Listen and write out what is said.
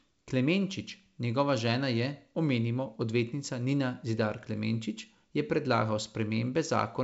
Klemenčič, njegova žena je, omenimo, odvetnica Nina Zidar Klemenčič, je predlagal spremembe zakona